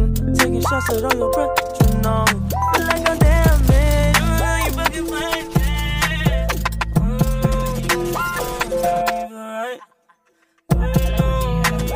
Taking shots at all your brethren. Um,